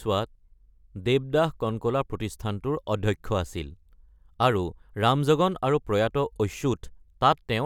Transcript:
সময়ছোৱাত দেৱদাস কণকলা প্ৰতিষ্ঠানটোৰ অধ্যক্ষ আছিল, আৰু ৰামজগন আৰু প্ৰয়াত অচ্যুথ তাত তেওঁৰ